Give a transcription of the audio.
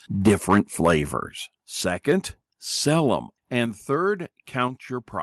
different flavors. Second, sell them. And third, count your